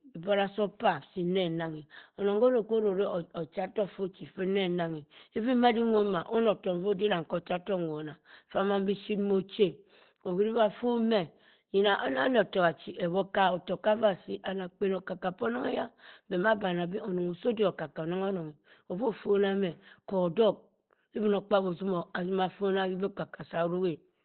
ebari soh opap asi eneng nahe onung koh odey ororo ucha tokk fah asi eneng nang even ma- di nwon otokk foh odema koh otokk nwona koh odokk nwona beh ship muh isi uheri bah afun meh inah otokk achi owo okka oto ghana asi and akpan oko- kka kwo oneng eya beh mah baneh beh onong osi udik oko- kka onun onun afoh ofuna meh koh odok obinokpabi utimoh atima fona keh evi oko- kka sa rughu eh